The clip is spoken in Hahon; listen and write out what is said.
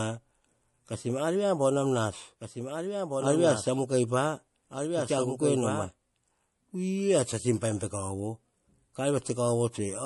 sasa ma ar via bau na nas? Ar via sasa mukai pa tete akuk nom a. Piu yian pa tsa imbem pe kauvo ar via tse kauvo tsue,